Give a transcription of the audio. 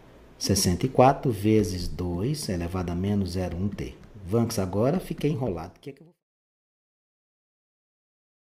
64 vezes 2 elevado a menos 0,1t. Vanks, agora fiquei enrolado. O que é que eu vou fazer? Que tal você transformar esse